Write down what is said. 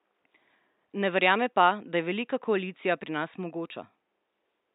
Ne verjame pa, da je velika koalicija pri nas mogoča.